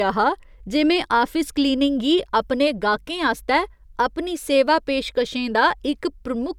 गेआ हा जे में आफिस क्लीनिंग गी अपने गाह्‌कें आस्तै अपनी सेवा पेशकशें दा इक प्रमुख